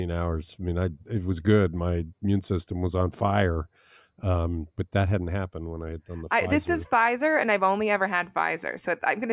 hours. I mean, I, it was good. My immune system was on fire, um, but that hadn't happened when I had done the. I, this is Pfizer, and I've only ever had Pfizer, so I'm going